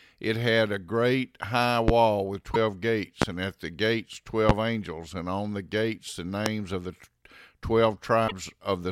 It had a great high wall with twelve gates, and at the gates twelve angels, and on the gates the names of the twelve tribes of the